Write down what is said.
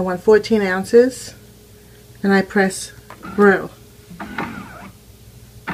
want 14 ounces, and I press brew.